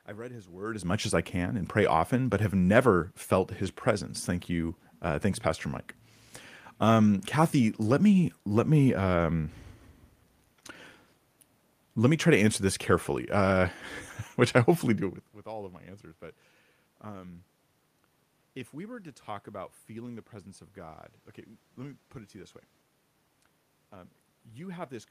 I've read his word as much as I can and pray often, but have never felt his presence. Thank you. Uh, thanks, Pastor Mike. Um, Kathy, let me let me um, let me try to answer this carefully, uh, which I hopefully do with with all of my answers. But um, if we were to talk about feeling the presence of God, okay, let me put it to you this way. Um, you have this